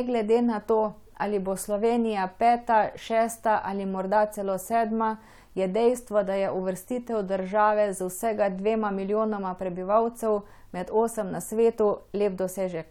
glede na to, ali bo Slovenija peta, šesta ali morda celo sedma, je dejstvo, da je uvrstitev države z vsega dvema milijonoma prebivalcev med osem na svetu, lep dosežek.